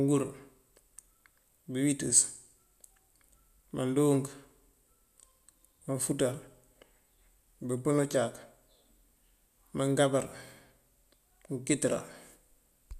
mёngur, bёwiţёs, mandúunk, manfuţar, pёpёn ucáak, mangámbar, mёnkitёrá.